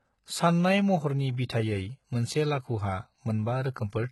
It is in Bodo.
सान्नाय महरनि बिथायै मोनसे लाघुहा मोनबा रोखोमफोर